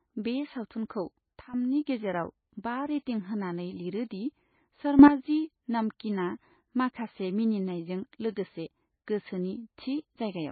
बे सावथुनखौ थामनि गेजेराव बा रेटिं होनानै लिरो दि शर्माजी नमकीना माखासे मिनिनायजों लोगोसे गोसोनि थि जायगायाव।